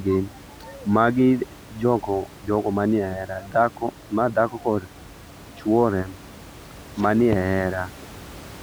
magi jogo jogo manie hera dhako ma dhako kod chuore manie hera.